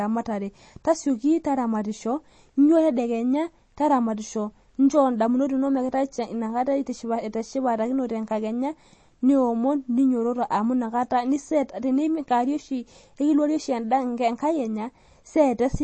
taramatisho inyio tedekenya taramatisho, tishipakinoiyu enkakenya tenaa ekiluarie oshi enkakenya